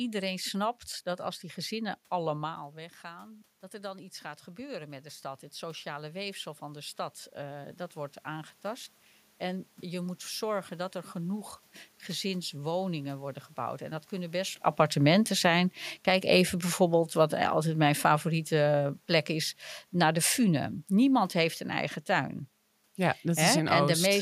iedereen snapt dat als die gezinnen allemaal weggaan, dat er dan iets gaat gebeuren met de stad. Het sociale weefsel van de stad, eh, dat wordt aangetast. En je moet zorgen dat er genoeg gezinswoningen worden gebouwd. En dat kunnen best appartementen zijn. Kijk even bijvoorbeeld, wat altijd mijn favoriete plek is, naar de Funen. Niemand heeft een eigen tuin. Ja, dat is in En de meeste